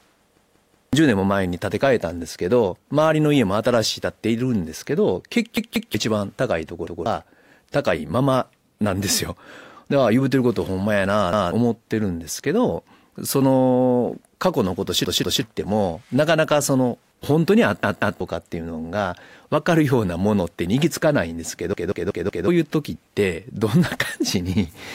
もう何十年も前に建て替えたんですけど周りの家も新しい建っているんですけど結局なんか一番高いところは高いままなんですよ。では言うてることほんまやなって思ってるんですけどその過去のこと調べに行ってもなかなかその本当にあったんかどうかっていうのが分かるようなものってにぎつかないんですけどこういう時ってどんな感じに